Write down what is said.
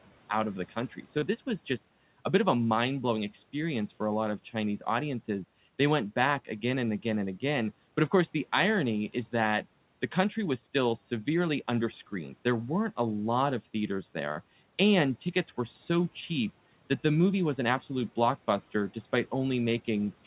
out of the country. So this was just a bit of a mind blowing experience for a lot of Chinese audiences. They went back again and again and again. But of course, the irony is that the country was still severely underscreened. There weren't a lot of theaters there, and tickets were so cheap that the movie was an absolute blockbuster despite only making